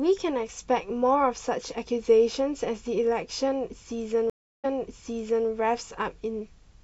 we can expect more of such accusations as the election season revs up into